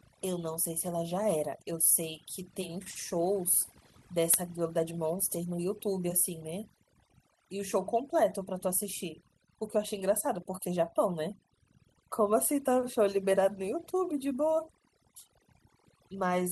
Eu não sei se ela já era. Eu sei que tem shows dessa Girl Dead Monster no YouTube, assim, né? E o show completo pra tu assistir. O que eu achei engraçado, porque é Japão, né? Como assim tá o show liberado no YouTube, de boa? Mas